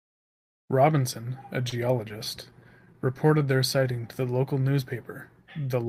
Robinson, a geologist - reported their sighting to the local newspaper, the